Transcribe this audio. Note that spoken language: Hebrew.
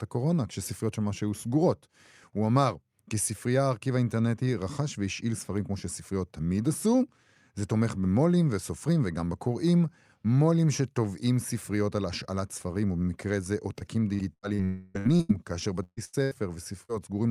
הקורונה, כשספריות שמה משהו סגורות. הוא אמר, כספרייה הארכיב האינטרנטי רכש והשאיל ספרים כמו שספריות תמיד עשו. זה תומך במו"לים וסופרים וגם בקוראים. מו"לים שתובעים ספריות על השאלת ספרים, ובמקרה זה עותקים דיגיטליים מוגנים, כאשר בתי ספר וספריות סגורים